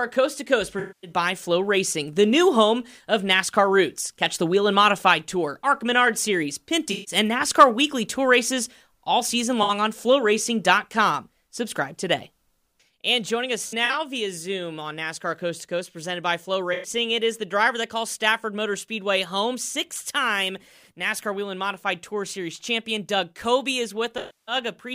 Coast to Coast by Flow Racing, the new home of NASCAR Roots. Catch the Whelen Modified Tour, ARCA Menard Series, Pinty's, and NASCAR Weekly Tour races all season long on flowracing.com. Subscribe today. And joining us now via Zoom on NASCAR Coast to Coast, presented by Flow Racing, it is the driver that calls Stafford Motor Speedway home, six-time NASCAR Whelen Modified Tour Series champion Doug Coby is with Doug,